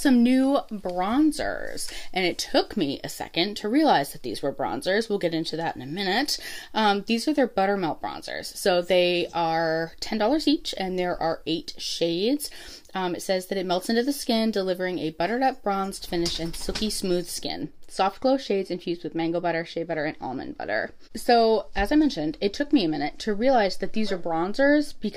some new bronzers, and it took me a second to realize that these were bronzers. We'll get into that in a minute. Um, these are their buttermilk bronzers. So they are $10 each, and there are eight shades. Um, it says that it melts into the skin, delivering a buttered up bronzed finish and silky smooth skin. Soft glow shades infused with mango butter, shea butter, and almond butter. So, as I mentioned, it took me a minute to realize that these are bronzers